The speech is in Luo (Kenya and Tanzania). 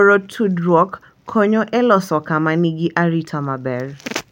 Goro tudruok konyo e loso kama nigi arita maber